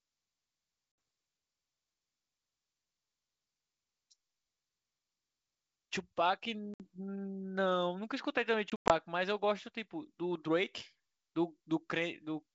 Tupac, n- não, nunca escutei também Tupac, mas eu gosto, tipo, do Drake, do, do, Cre- do